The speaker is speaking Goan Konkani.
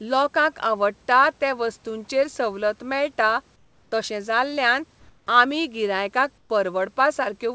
लोकांक आवडटा ते वस्तूंचेर सवलत मेळटा, तशें जाल्ल्यान आमी गिरायकांक परवडपा सारक्यो